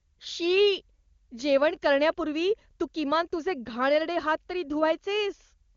शी! जेवण करण्यापूर्वी तू किमान तुझे घाणेरडे हात तरी धुवायचेस.